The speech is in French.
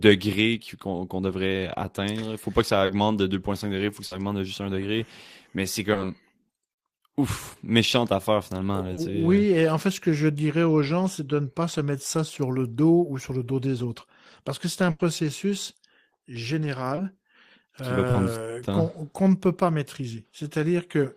degré qu'on devrait atteindre. Il faut pas que ça augmente de 2,5 degrés, il faut que ça augmente de juste 1 degré. Mais c'est comme, ouf, méchante affaire finalement. oui, euh. et en fait, ce que je dirais aux gens, c'est de ne pas se mettre ça sur le dos ou sur le dos des autres. Parce que c'est un processus général euh, qu'on ne peut pas maîtriser. C'est-à-dire que,